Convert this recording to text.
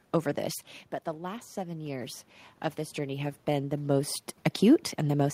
over this. But the last seven years of this journey have been the most acute and the most